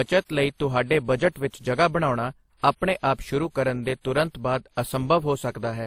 ਬੱਚਤ ਲਈ ਤੁਹਾਡੇ ਬਜਟ ਵਿੱਚ ਜਗ੍ਹਾ ਬਣਾਉਣਾ ਆਪਣੇ ਆਪ ਸ਼ੁਰੂ ਕਰਨ ਦੇ ਤੁਰੰਤ ਬਾਅਦ ਅਸੰਭਵ ਹੋ ਸਕਦਾ ਹੈ।